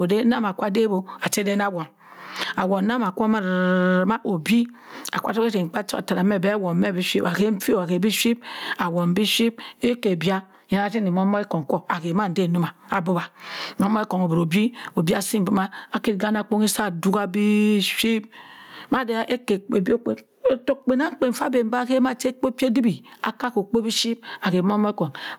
oda nama kwa adawi-o achabeen awonh awon nama kwu mazizima obiy aka atzuka eten ekpa cho bẹ awon mẹ biphyit aha invi aha biphyit awon biphyit eke abaa ana sin maomo kong kwo a ha ma eden doma abowa maomo kong obiro obi obi asi doma aki ekanna ekpo sa adoka biphyit mada aka ottokh kpanankpan sa abenbi aha macha ekpo pa eduwi aka dokpo biphyit aha maomo kong